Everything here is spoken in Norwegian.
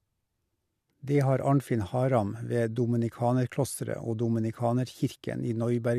Det har Arnfinn Haram ved dominikanerklosteret og dominikanerkirken i